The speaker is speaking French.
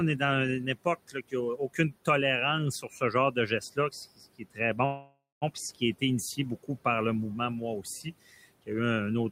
est dans une époque là, qui a aucune tolérance sur ce genre de geste-là, ce qui est très bon, puis ce qui a été initié beaucoup par le mouvement Moi aussi, qui a eu un autre